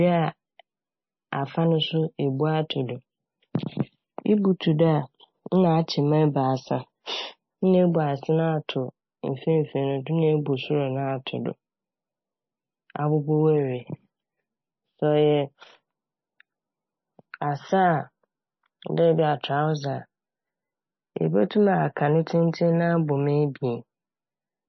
a afa no so ebu ato do, ibu to do a na akyɛ m' ebiasa Na ebu ase no ato mfinfin no do na ebu sor no ato do, abobɔw ewie. Sɛ ɔyɛ ase a dɛ ebi a "trouser" a ibotum aka ne tsentsen no abɔ mu ebien,